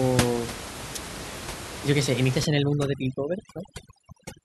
tipo, yo qué sé, inicias en el mundo de Piltover, ¿no?